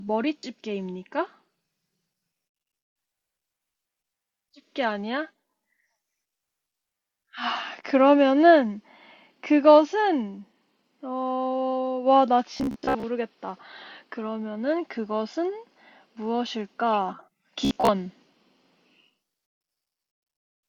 머리집게입니까? 집게 아니야? 그러면은 그것은 어, 와, 나 진짜 모르겠다. 그러면은 그것은 무엇일까? 기권.